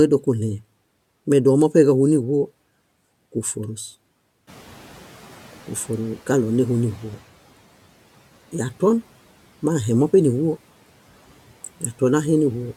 dókuɭũhem medomoṗe káhuniĥuo kúfuorus, múfuorukaɭo néhuniĥuo. Yatuon mehemuṗe níĥuo, yatuon náheniĥuo,